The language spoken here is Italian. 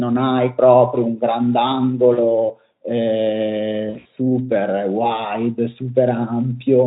non hai proprio un grandangolo, eh, super wide, super ampio,